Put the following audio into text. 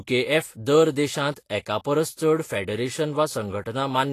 दर देशांत एकापरस चड फेडरेशन वा संघटना मान्य